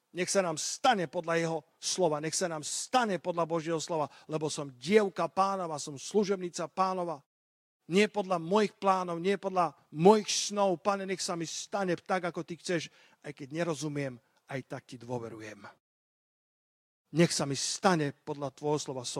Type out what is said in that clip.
Nech sa nám stane podľa jeho slova, nech sa nám stane podľa Božieho slova, lebo som dievka pánova, som služobnica pánova nie podľa mojich plánov, nie podľa mojich snov. Pane, nech sa mi stane tak, ako ty chceš, aj keď nerozumiem, aj tak ti dôverujem. Nech sa mi stane podľa tvojho slova, som